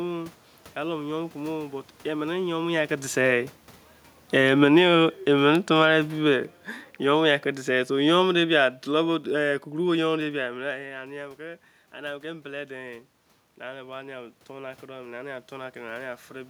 emene ye-h ke deise. emene-tamara-ebi.